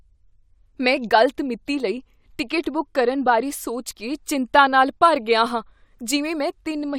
ਮੈਂ ਗਲਤ ਮਿਤੀ ਲਈ ਟਿਕਟ ਬੁੱਕ ਕਰਨ ਬਾਰੇ ਸੋਚ ਕੇ ਚਿੰਤਾ ਨਾਲ ਭਰ ਗਿਆ ਹਾਂ ਜਿਵੇਂ ਮੈਂ ਤਿੰਨ